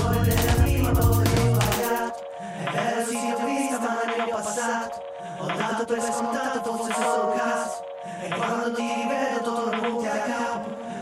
L'odore della prima volta che ho sbagliato È vero sì ti ho vista ma nel mio passato Ho dato per scontato fosse solo un caso e quando ti rivedo torno punti a capo